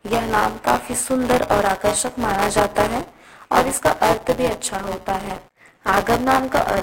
यह नाम काफ़ी सुंदर और आकर्षक माना जाता है और इसका अर्थ भी अच्छा होता है आगम नाम का अर्थ